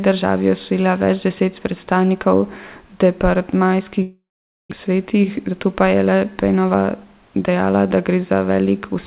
državi osvojila več deset predstavnikov v departmajskih svetih, zato je Le Penova dejala, da gre za velik